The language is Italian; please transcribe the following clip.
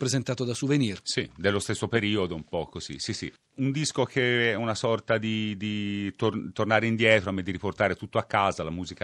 rappresentato sì. da souvenir. Sì, dello stesso periodo, un po' così. Sì, sì. Un disco che è una sorta di, di tor- tornare indietro, di riportare tutto a casa, la musica